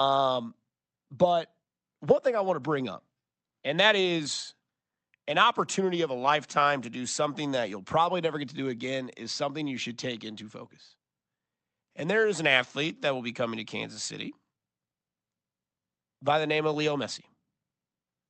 Um, but one thing I want to bring up, and that is an opportunity of a lifetime to do something that you'll probably never get to do again is something you should take into focus. And there is an athlete that will be coming to Kansas City by the name of Leo Messi.